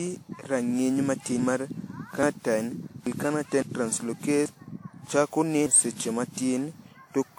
rang`iny matin mar Carnitine acylcarnitine translocase chako neno seche matin tok